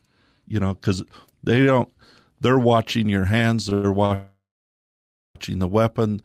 You know, because they don't. They're watching your hands. They're watching the weapon.